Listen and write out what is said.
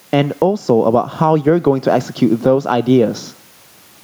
and also about how you're going to execute those ideas